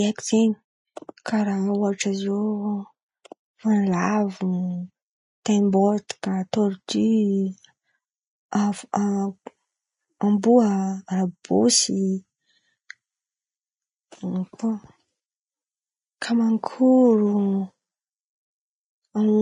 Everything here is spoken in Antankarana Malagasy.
haiko zen̈y karà ôhatra zio ty: valavo, taimbotraka, torty, a- a- amboa, rabosy kamankôro,